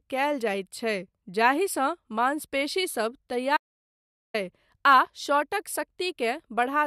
कयल जाइत छै जाहिसँ मांसपेशीसब तैयार छै आ शॉटक शक्तिकेँ बढ़ा